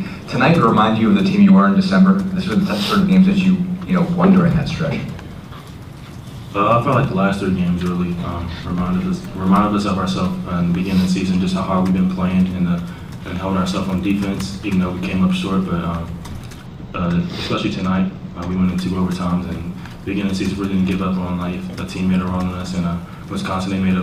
tonight remind you of the team you were in December? This was the sort of games that you you know won during that stretch. Uh, I felt like the last three games really um, reminded us reminded us of ourselves in the beginning of the season, just how hard we've been playing and the and held ourselves on defense, even though we came up short. But um, uh, especially tonight, uh, we went into overtimes and beginning the season, we really didn't give up on like a team made a run on us. And uh, Wisconsin, they made a,